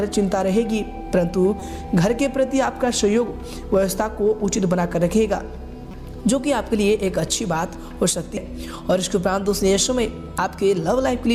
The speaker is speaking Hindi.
चिंता रहेगी परंतु घर के प्रति आपका सहयोग व्यवस्था को उचित बनाकर रखेगा जो कि आपके लिए एक अच्छी बात हो सकती है और इसके उपरांत दोस्तों यशो में आपके लव लाइफ के लिए